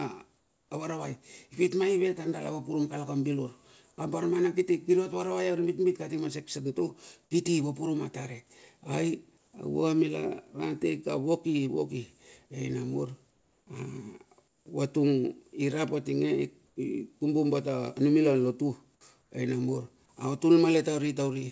varavai? Ipit maive tar dala varuprum kalakam bilur? A baramana kiti kiri ot varavai arbitbit kati ma sect b2 kiti, ivarurum atare, aivua mila rate i ka vokivoki, ai namur avatung irap atinge, a kumbu bat a numila lotu, aot tul malet tari